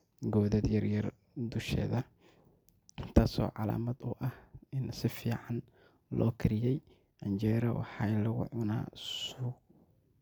godad yaryar dusheeda, taasoo calaamad u ah in si fiican loo kariyey. Injera waxaa lagu cunaa